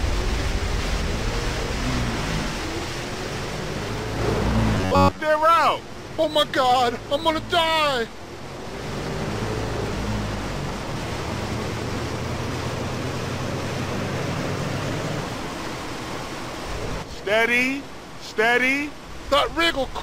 cargo. Block their route! Oh my god, I'm gonna die! Steady, steady. That rig will